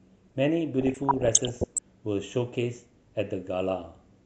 many beautiful dresses were showcased at the gala